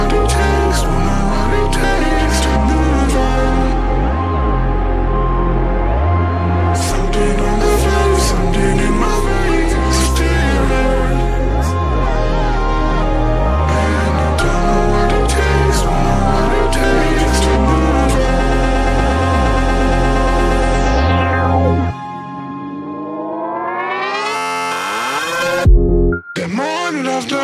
The more that I've